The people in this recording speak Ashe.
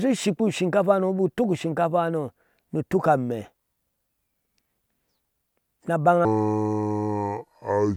shi shikpa ushinkafahano ni utuk ama ni abana